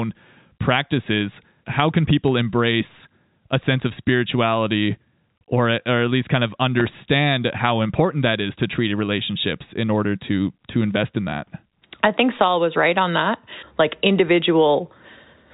own practices, how can people embrace a sense of spirituality or or at least kind of understand how important that is to treaty relationships in order to to invest in that? I think Saul was right on that. Like individual